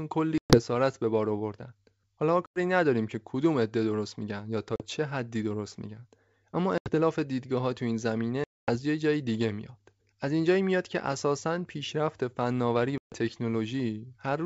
کلی خسارت به بار آوردن حالا کاری نداریم که کدوم عده درست میگن یا تا چه حدی درست میگن اما اختلاف دیدگاه ها تو این زمینه از یه جای دیگه میاد از اینجایی میاد که اساسا پیشرفت فناوری تکنولوژی هر